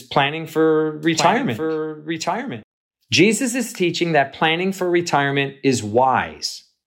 planning for retirement. Jesus is teaching that planning for retirement is wise.